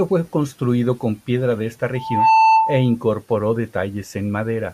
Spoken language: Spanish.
fue construido con piedra de esta región e incorporó detalles en madera.